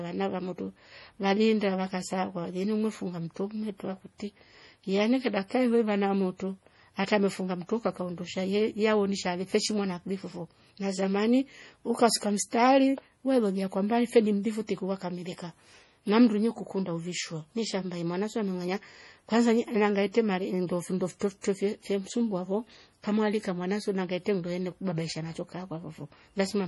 varna varmoto vavinda vakasa ukwavini umefunga mtu umetwa te. yenye kidakka hivo na moto atame mefunga mtu kakao ondosha ye ye aonishwa le femishwa mwana kuliko vo na zamani ukaska mstari we lolia kwamba lifeli mlivute kuwakameleka namndunyo kukondo ndo vishwa nisha mbaima maana swa nganga nanya kwanza ye narngarte mare ndo findo ftofto ftofye hemsumbua vo kamwale kamwana suna ngaete mndwene kubabaisha nachoka kwavov lazima